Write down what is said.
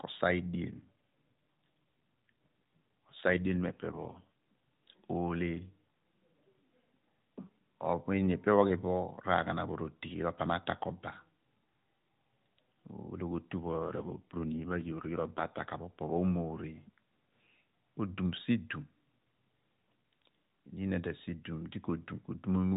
k'osa ediem osa edien pho epe pho ohle ku eeni epe araghana pho oghi bo rotigheel opam ataka oba ologhiotu pho r'aburu min pho ayoor oba ni ataka pho opo omoore odum sidum inin asulum eh k'odum r'odumom ghan